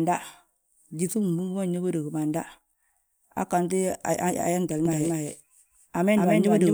gyíŧi gbúŋ bà nyóbodi gimanda. Han gantin hentel ma hi, amendi ma anyóbodi